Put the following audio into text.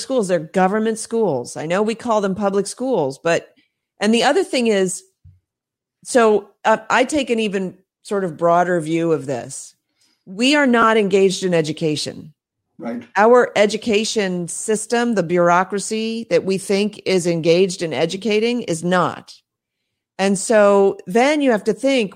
schools they're government schools i know we call them public schools but and the other thing is so uh, i take an even sort of broader view of this we are not engaged in education right our education system the bureaucracy that we think is engaged in educating is not and so then you have to think